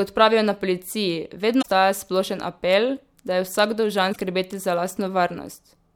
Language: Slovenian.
kot pravijo na policiji: "Vedno obstaja splošen apel, da je vsak dolžan skrbeti za lastno varnost.